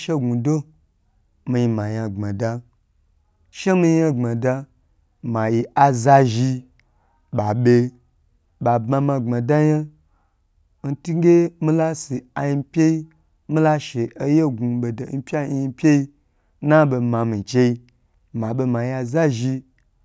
she gnu do mima yan gdmada she mi yan gbma da mayi aza zhn babe ba bama gbmada yan ntunge mala si yi pye yi mila she ye gnu bodo n pya npyiyi nnabo mami chei ma be ma ya za zhi she miya za zhi